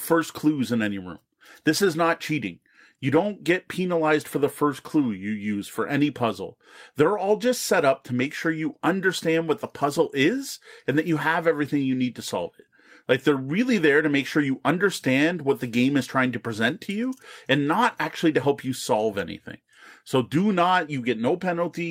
first clues in any room. This is not cheating. You don't get penalized for the first clue you use for any puzzle. They're all just set up to make sure you understand what the puzzle is and that you have everything you need to solve it. Like they're really there to make sure you understand what the game is trying to present to you and not actually to help you solve anything. So do not, you get no penalty.